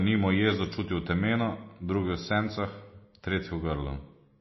denimo jezo čutil v temenu, drugi v sencah, tretji v grlu.